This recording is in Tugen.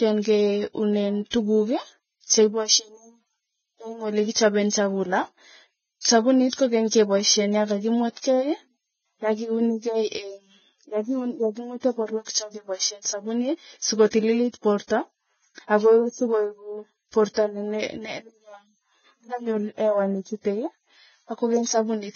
ke unen tukuk che kipaishen eng' eng' olekichapee chakula, sapunit kokeny kepaishen ya kakimwet kei. yakiuni kei eng' yakiun yakimwete porweek chok kepaishen sapunii sikotilit porto ako sikoeku porto ne- ne- neka neka nyor hewa nechutei, akokeny sapunit